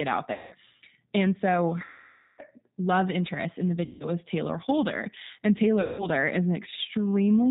get out And so love interest in the video was Taylor Holder. And Taylor Holder is an extremely